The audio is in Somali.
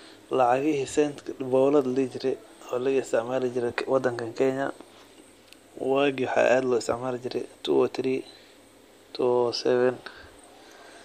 lacagihi bowladaha ahaa ee wadanka kenya lagaitsitcmali jire. Waxa aad loisticmali jire wagi two thousand three